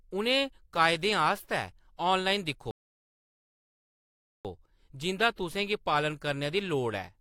उ'नें कायदें आस्तै ऑनलाइन दिक्खो जिंʼदा तुसें गी पालन करने दी लोड़ ऐ।